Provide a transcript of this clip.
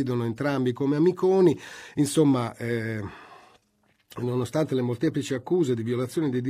entrambi come amiconi, insomma... Eh, nonostante le molteplici accuse di violazione dei